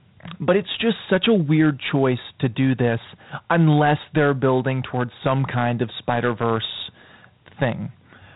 but it's just such a weird choice to do this unless they're building towards some kind of Spider Verse thing.